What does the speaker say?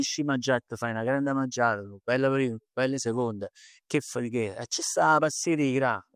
e mangià e t' fai 'na granda mangiata, nu bell primo e nu bell secondo, che fai, che è? E c' sta 'a pastiera 'e grano,